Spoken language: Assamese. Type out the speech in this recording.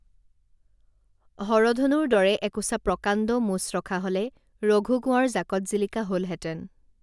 হৰধনুৰ দৰে একোছা প্ৰকাণ্ড মোচ ৰখা হলে ৰঘু কোঁৱৰ জাকত জিলিকা হলহেঁতেনে